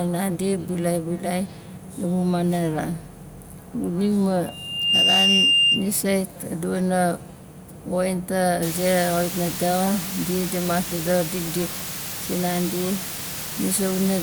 nandi bulai, bulai la mun mana ran xuning ma nis a ran nis sait gu xana woxin ta ze xa wit na daxa di dimas dodor dikdik sinandi nis a xunalik